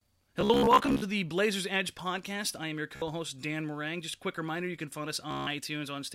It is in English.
Hello and welcome to the Blazers Edge podcast. I am your co-host Dan Marang. Just a quick reminder, you can find us on iTunes, on